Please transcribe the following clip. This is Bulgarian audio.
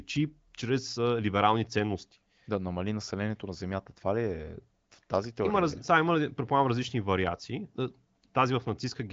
заличи чрез либерални ценности. Да намали населението на Земята. Това ли е тази теория? Има, раз... Са, има предполагам, различни вариации. Тази в нацистска